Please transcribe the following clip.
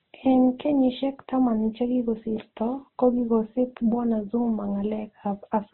En kenyishek Taman chegigosirto, kigosib Bw Zuma ng'alek ab